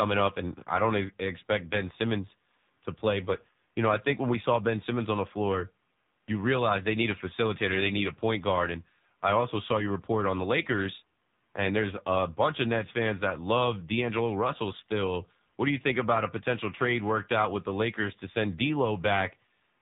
coming up. And I don't expect Ben Simmons to play, but you know I think when we saw Ben Simmons on the floor, you realize they need a facilitator, they need a point guard. And I also saw you report on the Lakers, and there's a bunch of Nets fans that love D'Angelo Russell still. What do you think about a potential trade worked out with the Lakers to send D'Lo back